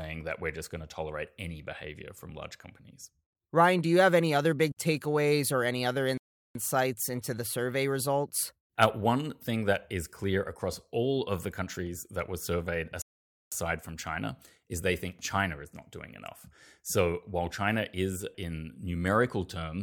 saying that we're just going to tolerate any behavior from large companies. Ryan, do you have any other big takeaways or any other insights into the survey results? Uh, one thing that is clear across all of the countries that were surveyed, aside from China, is they think China is not doing enough. So while China is, in numerical terms,